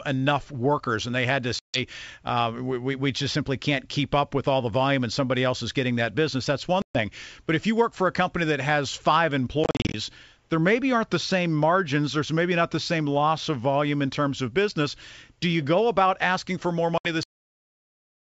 enough workers and they had to say, uh, we, we just simply can't keep up with all the volume and somebody else is getting that business, that's one thing. But if you work for a company that has five employees, there maybe aren't the same margins. There's maybe not the same loss of volume in terms of business. Do you go about asking for more money the